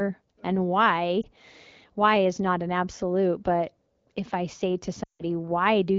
and why. Why is not an absolute, but if I say to somebody, why do